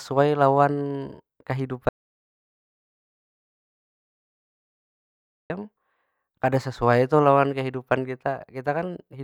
sesuai lawan kehidupan jam, kada sesuai tu lawan kehidupan kita. Kita kan